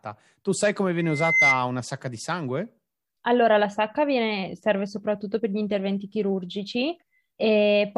Tu sai come viene usata una sacca di sangue? Allora, la sacca viene, serve soprattutto per gli interventi chirurgici e